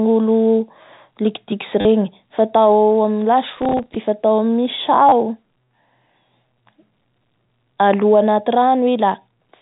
likidikitsy regnyfatao amin'ny lasoupy fatao amin'ny mine-sao alo anaty rano i a,